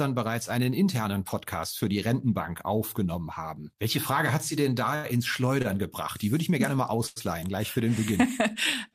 bereits einen internen Podcast für die Rentenbank aufgenommen haben. Welche Frage hat Sie denn da ins Schleudern gebracht? Die würde ich mir gerne mal ausleihen, gleich für den Beginn.